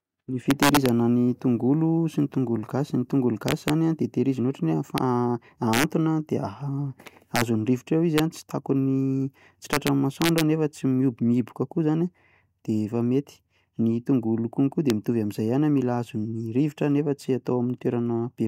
Ny fitahirizana ny tongolo sy ny tongolo gasy: ny tongolo gasy izany dia tehirizina ohatra hoe ahantona, de azon'ny rivotra eo izy an tsy takon'ny tsy tratran'ny masoandro nefa tsy mihob- mihiboka koa izy an dia efa mety, ny tongolo konko dia mitovy amin'izay ihany an, mila azon'ny rivotra nefa tsy atao amy toerana be